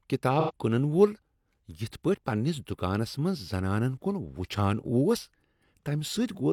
کتاب کٕنن وول یِتھ پٲٹھۍ پننِس دکانس منز زنانن کُن وچھان اوس تَمِہ سۭتۍ گوس